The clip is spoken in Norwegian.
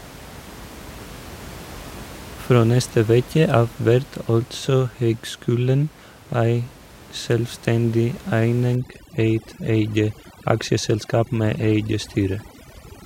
Frå neste veke av vert altså høgskulen ei sjølvstendig eining, eit eige aksjeselskap med eige styre.